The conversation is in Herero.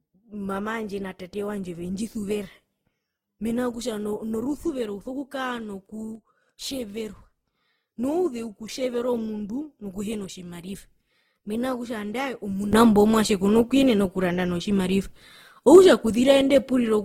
mama wandje na tate wandje vendjisuvera mena rokutja norusuvero uso kukara nokutjeverwa nu ouzeu okutjevera omundu nokuhino tjimariva mena rikutja andae omunambo womwatje kona kuyenena okurada notjimariva okutja okuzira inde puriro